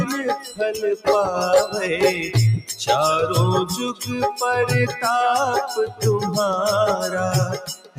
फल पावे चारों जुग पर ताप तुम्हारा